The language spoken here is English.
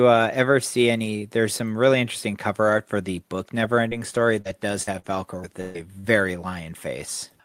uh, ever see any, there's some really interesting cover art for the book Neverending Story that does have Falkor with a very lion face.